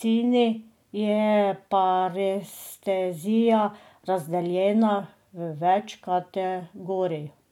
medicini je parestezija razdeljena v več kategorij.